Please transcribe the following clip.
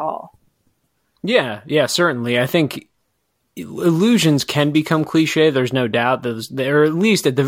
all. Yeah, yeah, certainly. I think illusions can become cliche. There's no doubt those, or at least at the